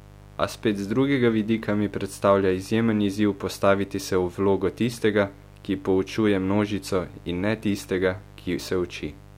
A spet z drugega vidika mi predstavlja izjemen izziv postaviti se v vlogo tistega, ki poučuje množico, in ne tistega, ki se uči.